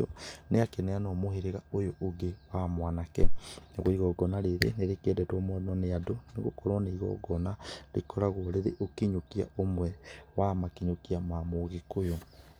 nĩ akĩneanwo mũhĩrĩga ũyũ ũngĩ wa mwanake, nagũo igongana rĩrĩ nĩ rĩkĩendetwo mũno nĩ andũ nĩ gũkorwo nĩ igongona rĩkoragwo rĩrĩ ũkinyũkia ũmwe wa makinyũkia ma mũgĩkũyũ.